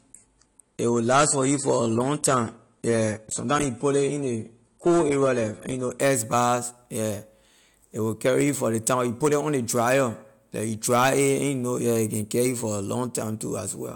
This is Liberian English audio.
a will last for you for a long time yeah sometime you put ley in ley cold area like you know ice box yeah a will carry you for ley time or you put ley on ley dryer like you dry a you know yeah a can carry you for a long time too as well.